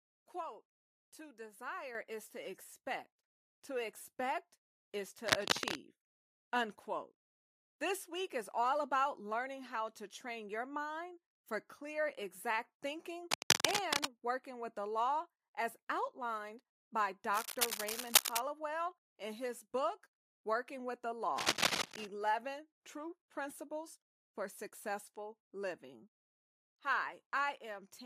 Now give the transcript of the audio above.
Quote, to desire is to expect. To expect is to achieve. Unquote. This week is all about learning how to train your mind for clear, exact thinking and working with the law as outlined by Dr. Raymond Holliwell in his book, Working with the Law 11 True Principles for Successful Living. Hi, I am